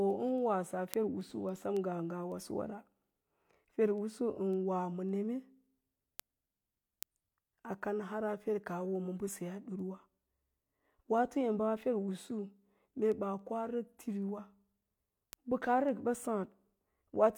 ən wasa fer'usuwa, sem ngaa ən wasaa a ferwasowara, fer'usu ən wa ma neme a kana har fer kaa woma mbəseyaa ɗurwa, waato emɓa a fer'usu mee ɓaa koa rək tiriwa mbə kaa rəkɓa sáád